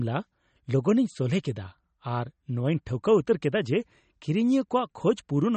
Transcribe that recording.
ᱢᱟᱢᱞᱟ ᱞᱚᱜᱚᱱᱤᱧ ᱥᱚᱞᱦᱮ ᱠᱮᱫᱟ, ᱟᱨ ᱱᱚᱣᱟᱧ ᱴᱷᱟᱹᱣᱠᱟᱹ ᱩᱛᱟᱹᱨ ᱠᱮᱫᱟ ᱡᱮ ᱠᱤᱨᱤᱧᱤᱭᱟᱹ ᱠᱚᱣᱟᱜ ᱠᱷᱚᱡ ᱯᱩᱨᱩᱱᱚᱜ